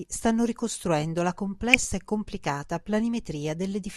stanno ricostruendo la complessa e complicata planimetria dell'edificio.